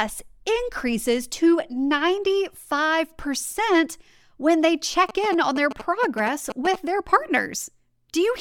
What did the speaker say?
increases to 95% when they check in on their progress with their partners. Do you